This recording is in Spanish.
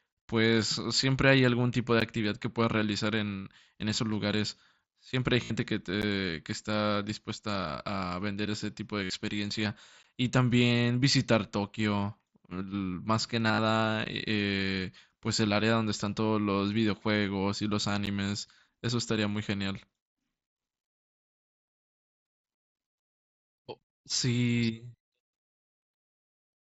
pues siempre hay algún tipo de actividad que puedas realizar en, en esos lugares. Siempre hay gente que, te- que está dispuesta a vender ese tipo de experiencia y también visitar Tokio, l- más que nada, eh, pues el área donde están todos los videojuegos y los animes. Eso estaría muy genial. Oh, Sí,